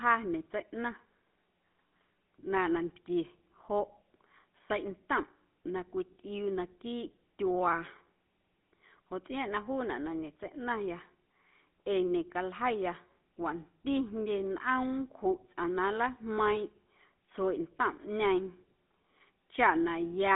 ja ñetseiꞌnaⁿ ꞌnaaⁿꞌ nantquie joꞌ seiꞌntomꞌ na cwitꞌiuu naquiiꞌ tyuaa joꞌ tsꞌiaaⁿꞌ na juunaꞌ na ñetseiꞌnaⁿya ee ñecaljeiya cwanti jndye nꞌoom nncjuꞌ tsꞌaⁿ na nleijmeiiⁿꞌ tsueꞌntomꞌñeeⁿ chaꞌ na ya